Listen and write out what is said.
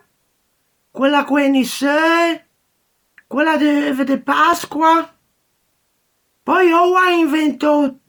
quella co-e nisseue, quella de euve de Pasqua; pöi oua an inventou